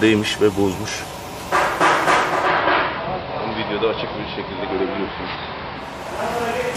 değmiş ve bozmuş. Bu videoda açık bir şekilde görebiliyorsunuz.